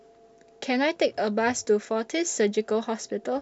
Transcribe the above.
Can I Take A Bus to Fortis Surgical Hospital